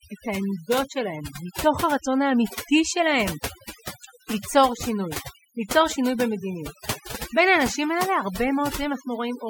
את העמדות שלהם, מתוך הרצון האמיתי שלהם ליצור שינוי, ליצור שינוי במדיניות. בין האנשים האלה הרבה מאוד פעמים אנחנו רואים